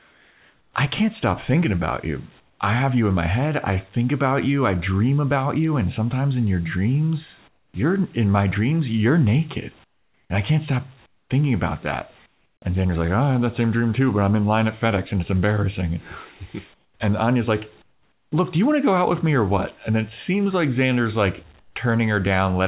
I can't stop thinking about you. I have you in my head. I think about you. I dream about you. And sometimes in your dreams, you're in my dreams, you're naked. And I can't stop thinking about that. And Xander's like, oh, I had that same dream too, but I'm in line at FedEx and it's embarrassing. and Anya's like, look, do you want to go out with me or what? And it seems like Xander's like turning her down, letting